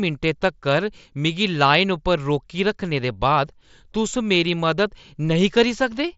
मिंटें तक्कर मिगी लाइन उप्पर रोकी रक्खने दे बाद तुस मेरी मदद नेईं करी सकदे?